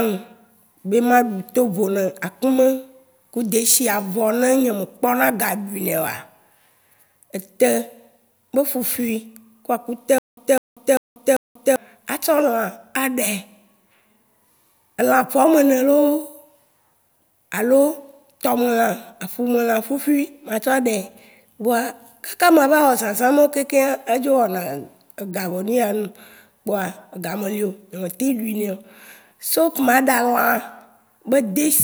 bé ma ɖu tovo nɛ akũmɛ ku désia vɔ né ŋyé me kpɔna ga duinɛ oa, éte bé fufui ku akuté Atsɔ lã a ɖè. Elã afɔ amenè loo, alo tomélã, aƒumèlã ƒuƒui ma tsɔ ɖɛ. Voa kaka ma va wɔ zazã mawo kekeŋ, édzo wɔna éga bé nuya num. kpoa, éga mé lio nyé mé teŋ duinèo. soit maɖa lã bé dési